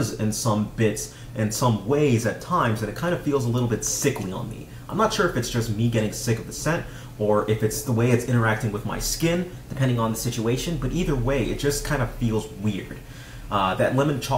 in some bits and some ways at times and it kind of feels a little bit sickly on me. I'm not sure if it's just me getting sick of the scent or if it's the way it's interacting with my skin, depending on the situation, but either way, it just kind of feels weird. Uh, that lemon